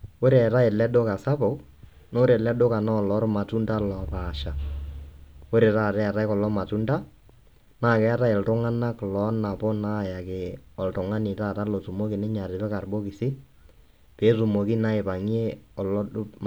Ore eetae ele duka sapuk naa ore ele duka naa oloo irmatunda loopasha. Ore taata eetae kulo matunda naa keetae iltunganak onapu naa ayaki oltungani otumoki taata atipika irbokizi peetumoki naa aipangie kulo